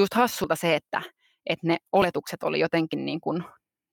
just hassulta se, että, että ne oletukset oli jotenkin niinku, niin, kuin,